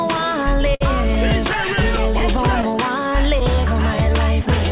my live Live on my